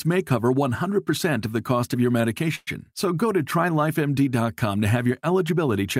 may cover 100% of the cost of your medication. So go to trylifemd.com to have your eligibility checked